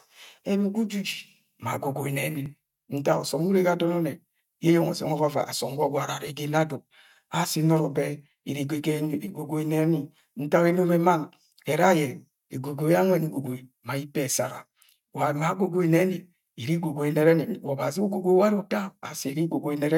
Ebi ga ujiji ma ago goi meni ntak osom we ure ga adon onne ye eyena ovavai asom ga ọgọwo are arre ga inna, duk, ashi no̱ro̱ be iri igogoi neeni ntak enop. Emann ere aye egogoi anweni ugogoi ma ipe e esar. Wa, ma agogoi neni, iri isogoi nereni, wa ọbazi ugogoi ware uta. Ashi sẹ iri isogoi nereni